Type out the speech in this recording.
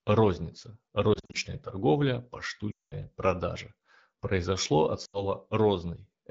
Розница. Розничная торговля, поштучная продажа. Произошло от слова «розный».